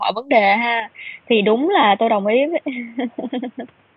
mọi vấn đề ha. Thì đúng là tôi đồng ý với...